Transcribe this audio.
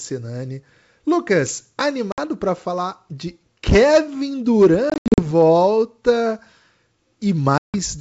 Nani. Lucas, animado para falar de Kevin Durant de volta e mais